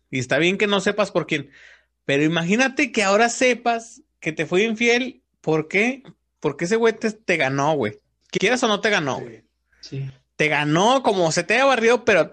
y está bien que no sepas por quién, pero imagínate que ahora sepas que te fue infiel, ¿por qué? Porque ese güey te, te ganó, güey. Quieras o no te ganó, güey. Sí. Te ganó como se te haya barrido, pero